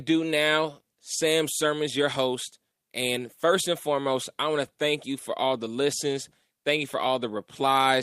Do Now? Sam Sermon's your host. And first and foremost, I want to thank you for all the listens. Thank you for all the replies.